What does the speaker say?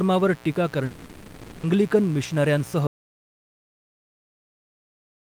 धर्मावर टीका अँग्लिकन मिशनऱ्यांसह